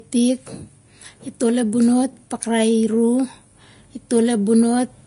itik, itol ep bonot pakrai iru, itol ep bonot